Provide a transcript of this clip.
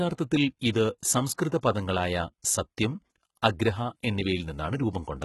അക്ഷരാർത്ഥത്തിൽ ഇത് സംസ്കൃത പദങ്ങളായ സത്യം, അഗ്രഹഃ എന്നിവയിൽ നിന്നാണ് രൂപംകൊണ്ടത്.